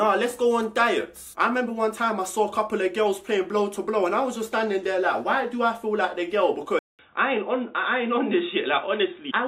Nah, let's go on diets. I remember one time I saw a couple of girls playing blow to blow and I was just standing there like, why do I feel like the girl? Because I ain't on I ain't on this shit, like honestly. I